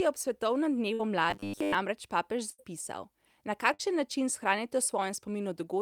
ob svetovnem dnevu mladih je namreč papež zapisal: "Na kakšen način shranite v svojem spominu